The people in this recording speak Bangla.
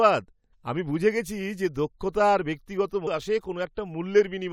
আমি বুঝে গেছি যে দক্ষতা আর ব্যক্তিগত আসে কোনো একটা মূল্যের বিনিময়।